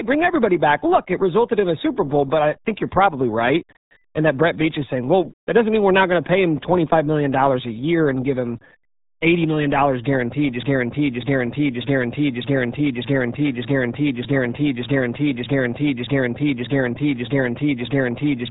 bring everybody back. Look, it resulted in a Super Bowl, but I think you're probably right. And that Brett Veach is saying, well, that doesn't mean we're not going to pay him $25 million a year and give him $80 million guaranteed just